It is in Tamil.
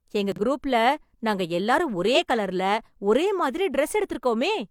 எங்க குரூப்ல, நாங்க எல்லாரும் ஒரே கலர்ல, ஒரே மாதிரி ட்ரெஸ் எடுத்துருக்கோமே...